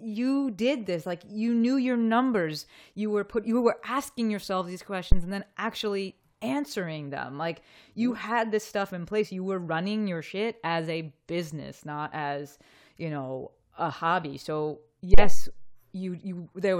You did this. Like you knew your numbers. You were put you were asking yourself these questions and then actually answering them. Like you mm. had this stuff in place. You were running your shit as a business, not as, you know, a hobby. So, yes, yeah. you you there